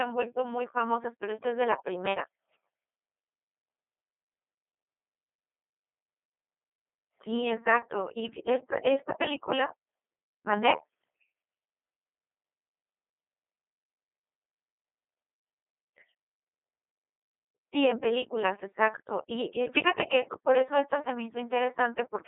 han vuelto muy famosas, pero esta es de la Primera. Sí, exacto. Y fi- esta, esta película, ¿mandé? Sí, en películas, exacto. Y, y fíjate que por eso esta se me hizo interesante porque